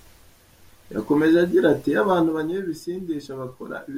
Yakomeje agira ati “Iyo abantu banyoye ibisindisha bakora